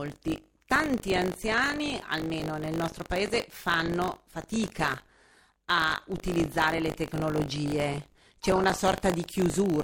molti tanti anziani, almeno nel nostro paese, fanno fatica a utilizzare le tecnologie. C'è una sorta di chiusura